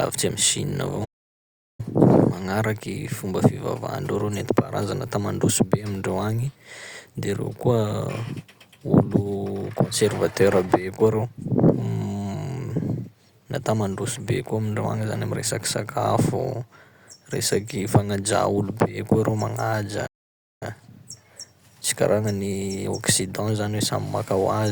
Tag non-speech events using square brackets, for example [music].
amy Chine avao, magnaraky fomba fivavahandreo rô nentim-paharaza nata mandroso be amindreo agny, de reo koa [noise] olo conservateur be koa reo [noise] [hesitation] nata mandroso be koa amindreo agny zany am' resaky sakafo, resaky fagnajà olo be koa rô magnaja, tsy karaha gnan'ny occident zany hoe samy maka ho azy.